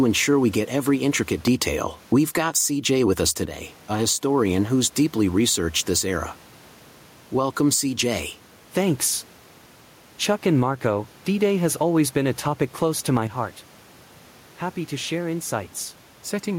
ensure we get every intricate detail, we've got CJ with us today, a historian who's deeply researched this era. Welcome, CJ. Thanks. Chuck and Marco, D Day has always been a topic close to my heart. Happy to share insights. Setting